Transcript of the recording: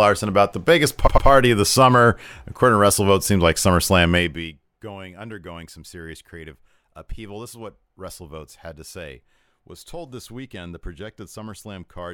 Larson, about the biggest party of the summer. According to WrestleVote, seems like SummerSlam may be going undergoing some serious creative upheaval. This is what WrestleVotes had to say was told this weekend the projected SummerSlam card